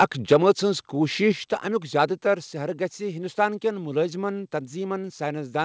اكھ جمٲژ ہنز كوُشِش تہٕ امِیوٗك زیادٕتر سہرٕ گژھِہِ ہندٗستٲن كین مٗلٲذِمن ، تنظیمن ، ساینس